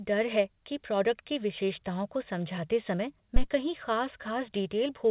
डर है कि प्रोडक्ट की विशेषताओं को समझाते समय मैं कहीं खास खास डीटेल भूल